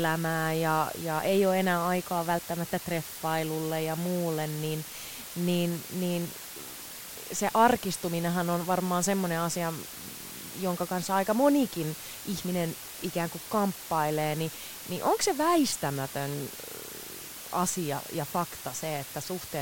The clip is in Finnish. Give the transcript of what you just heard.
elämää ja, ja ei ole enää aikaa välttämättä treffailulle ja muulle, niin, niin, niin se arkistuminenhan on varmaan semmoinen asia, jonka kanssa aika monikin ihminen ikään kuin kamppailee, niin, niin onko se väistämätön asia ja fakta se, että suhteet